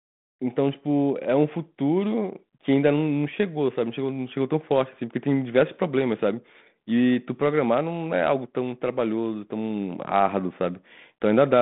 Então, tipo, é um futuro que ainda não, não chegou, sabe? Não chegou, não chegou tão forte, assim, porque tem diversos problemas, sabe? E tu programar não é algo tão trabalhoso, tão árduo, sabe? Então ainda dá,